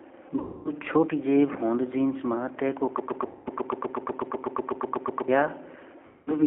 जीन्से छोटी जेब वोनि वे मा हम अपरा छोटी-मोटी